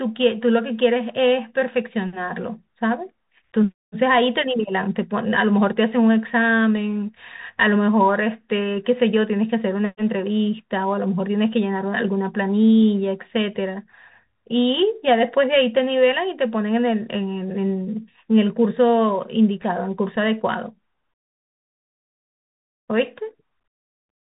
tú, quie- tú lo que quieres es perfeccionarlo, ¿sabes? Entonces ahí te nivelan, te pon- a lo mejor te hacen un examen, a lo mejor, este, qué sé yo, tienes que hacer una entrevista o a lo mejor tienes que llenar una- alguna planilla, etcétera. Y ya después de ahí te nivelan y te ponen en el, en, el en- en el curso indicado, en el curso adecuado. ¿Oíste?